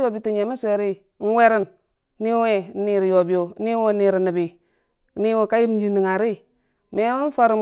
nyai ta mam suweri n'werran, niwe nira yobiyu, niwe nira nabbi ka yam ji nanngngari, me man fara